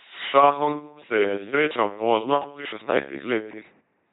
S šahom se je srečal pozno, pri šestnajstih letih.